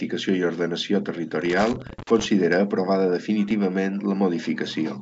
Planificació i Ordenació Territorial considera aprovada definitivament la modificació.